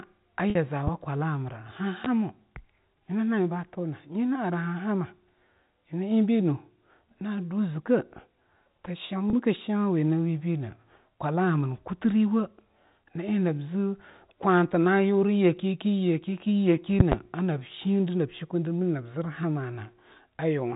yazawa kwa la'a mra hanhama nyina na'a eing ba tuna nyie na'ara hanhama na du zkei ta shumki sheingwawi nawibi na takwala'a ang mir n'kutri wei, na'a eing nab ze kwata na yur yake, ke yeke, ke yeki na a nab sheingde nab shikindir mil nab zir hamana